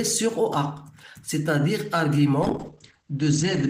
sur OA, c'est-à-dire argument de